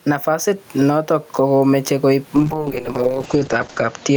Nafasit notok kokomeche koib mbunge nebo kokwet�ap�Kaptien